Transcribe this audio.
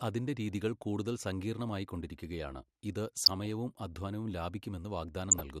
അതിന്റെ രീതികൾ കൂടുതൽ സങ്കീർണ്ണമായിക്കൊണ്ടിരിക്കുകയാണ് ഇത് സമയവും അധ്വാനവും ലാഭിക്കുമെന്ന് വാഗ്ദാനം നൽകുന്നു.